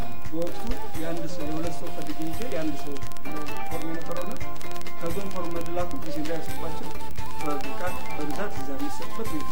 በወቅቱ የአንድ ሰው የሁለት ሰው ፈልጌ ሄጄ የአንድ ሰው ፎርም የነበረው የነበረውና ከዞን ፎርም መድላኩ ጊዜ እንዳይወስድባቸው በብቃት በብዛት እዛ የሚሰጥበት ቤት